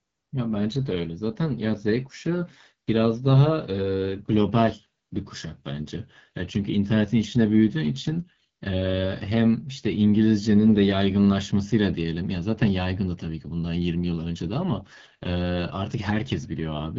Ya bence de öyle. Zaten ya Z kuşağı biraz daha e, global bir kuşak bence. Ya çünkü internetin içine büyüdüğü için e, hem işte İngilizcenin de yaygınlaşmasıyla diyelim. Ya zaten yaygındı tabii ki bundan 20 yıl önce de ama e, artık herkes biliyor abi.